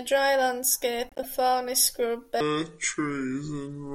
dry landscape of thorny scrub, bare trees and